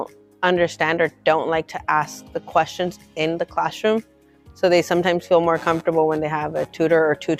understand or don't like to ask the questions in the classroom. So they sometimes feel more comfortable when they have a tutor or two tutors